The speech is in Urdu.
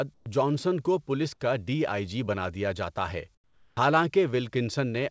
جانسن کو پولیس کا ڈی آئی جی بنا دیا جاتا ہے حالانکہ ولکنسن نے